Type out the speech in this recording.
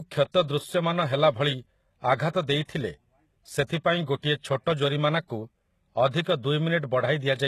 କ୍ଷତ ଦୃଶ୍ୟମାନ ହେଲା ଭଳି ଆଘାତ ଦେଇଥିଲେ ସେଥିପାଇଁ ଗୋଟିଏ ଛୋଟ ଜୋରିମାନାକୁ ଅଧିକ ଦୁଇ ମିନିଟ ବଢ଼ାଇ